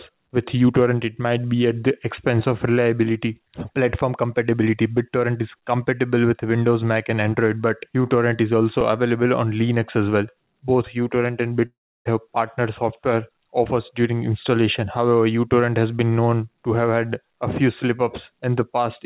with uTorrent, it might be at the expense of reliability, platform compatibility. BitTorrent is compatible with Windows, Mac, and Android, but uTorrent is also available on Linux as well. Both uTorrent and have partner software offers during installation. However, uTorrent has been known to have had a few slip ups in the past,